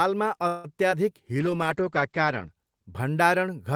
तालमा अत्याधिक हिलोमाटोका कारण भण्डारण